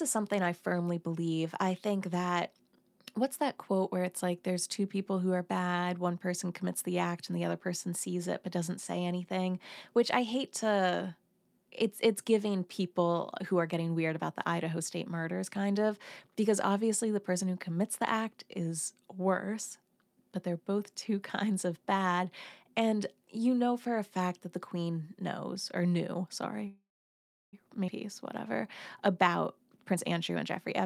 is something I firmly believe. I think that what's that quote where it's like there's two people who are bad, one person commits the act and the other person sees it but doesn't say anything, which I hate to it's it's giving people who are getting weird about the Idaho state murders kind of because obviously the person who commits the act is worse but they're both two kinds of bad. And you know for a fact that the queen knows, or knew, sorry, may peace, whatever, about Prince Andrew and Jeffrey